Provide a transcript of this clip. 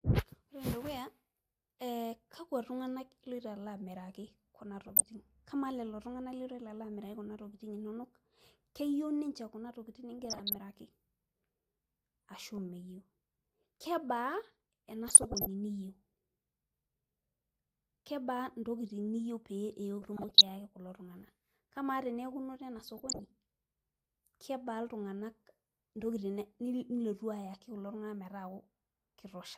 Ore enedukuya eh kakwa tung'anak eh iloito alo amiraki kuna tokiting kamaa lelo tung'anak liloto alo amiraki kuna tokiting inonok keyieu ninche kuna tokiting ningira amiraki ashu meyieu kebaa ena sokoni niyieu kebaa intokiting niyieu pee itumoki ayaki kulo tung'ana kamaa teneeku inoto ena sokoni kebaa iltung'anak intokiting nilotu ayaki kulo tung'ana metaaku kitosha